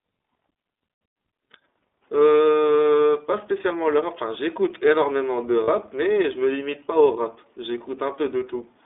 Euh, pas spécialement le rap, enfin j'écoute énormément de rap, mais je me limite pas au rap. J'écoute un peu de tout.